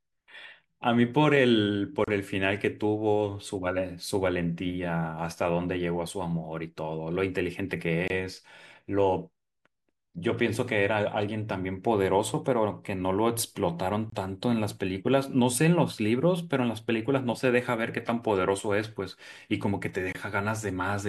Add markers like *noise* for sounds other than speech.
*laughs* a mí por el, por el final que tuvo, su, vale- su valentía, hasta dónde llegó a su amor y todo, lo inteligente que es, lo, yo pienso que era alguien también poderoso, pero que no lo explotaron tanto en las películas. No sé en los libros, pero en las películas no se deja ver qué tan poderoso es, pues, y como que te deja ganas de más,